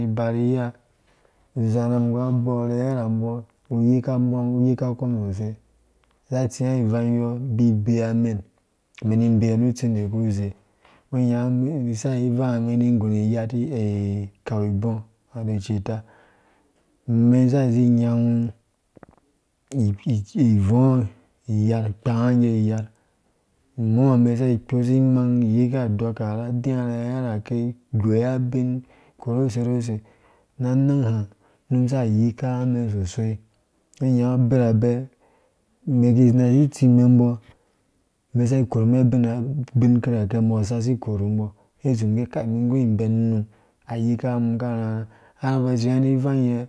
iba vi iya uzarha nggu abɔɔ arherherhambɔ vyikambɔmn uyikakɔ sosai, za atsia ivangyɔ ibibia umɛn umɛn ni bee wu utsindi kuze ungo inya imensa ivanga umɛn ni iyũ ni iyati kan ibɔɔ wato icita umɛn sa zi nyangu ivɔɔ iyar ikpangngge iyar umɔ umɛn a ikposi imang iyike adɔka ra adia rherherhake, igioya abin, koru seruse, ra anang ha, unum sa ayitha nga umɛn sosai, ungo abirabɛ umɛn ki nasi itsimɛn umbɔ umɛn sa ikorumɛn abina bin kirakɛ umbɔ sa si ikorumbɔ ngge itsu imum ngge kai umum iyuibɛn unum ayikanga umum karharha har unga unga ba tsiavi ivangyɛ